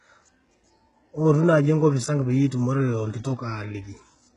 oou mpaka enkopis ang peyie itumore olkitok aliki